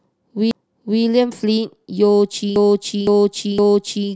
William Flint Yeo Chee